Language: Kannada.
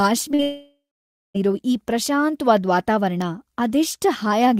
ಕಾಶ್ಮೀರದ್ ಈ ಪ್ರಶಾಂತ್ವಾದ್ ವಾತಾವರ್ಣ ಅದೆಷ್ಟ್‌ ಹಾಯಾಗಿದೆ